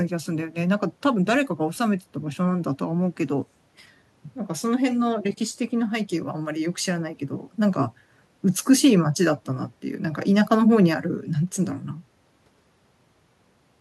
うな気がするんだよね。なんか、多分誰かが治めてた場所なんだとは思うけど、なんかその辺の歴史的な背景はあんまりよく知らないけど、なんか、美しい街だったなっていう、なんか田舎の方にある、なんつうんだろうな。